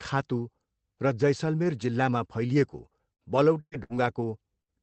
खातु र जैसलमेर जिल्लामा फैलिएको बलौटे ढुङ्गाको